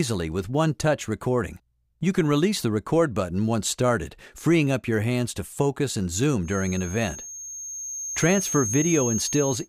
easily with one-touch recording. You can release the record button once started, freeing up your hands to focus and zoom during an event. Transfer video and stills